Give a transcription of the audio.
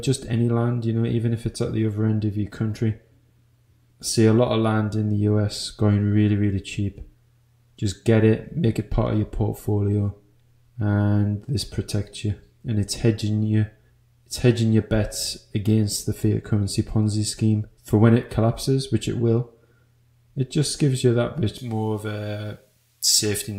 just any land. You know, even if it's at the other end of your country. I see a lot of land in the US going really, really cheap. Just get it. Make it part of your portfolio, and this protects you. And it's hedging you. It's hedging your bets against the fiat currency Ponzi scheme for when it collapses, which it will. It just gives you that bit more of a safety